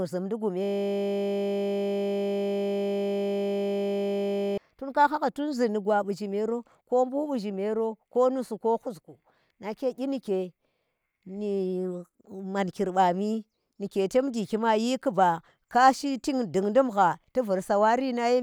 zunndi guma, ku gwanu zumdi tun ka hanga tunzi ni gwabi zhi mero, ko mbu ɓ zhimero ko nusu ko khusku. Muke kyi nike ni mankir ɓami, ni ke tim jiki mayir kuba kashi ti dindonugha tu vur sawari na